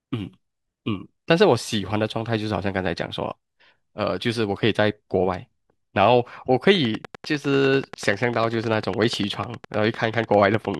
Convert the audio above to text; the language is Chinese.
嗯嗯，但是我喜欢的状态就是好像刚才讲说，呃，就是我可以在国外，然后我可以就是想象到就是那种我一起床，然后去看一看国外的风